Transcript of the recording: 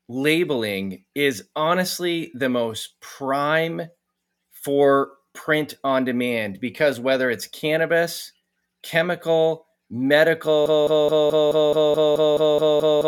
labeling is honestly the most prime for print on demand because whether it's cannabis, chemical, medical,